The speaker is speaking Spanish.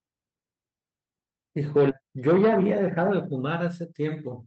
Híjole, yo ya había dejado de fumar hace tiempo.